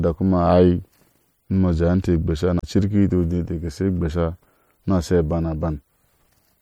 udaki yumaa uaai ni a mau ujaai ionte igbesha ni a cirkihe inte udé nite ke she gbesha nia shooa aban aban